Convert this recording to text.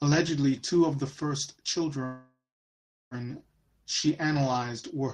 Allegedly two of the first children she analysed were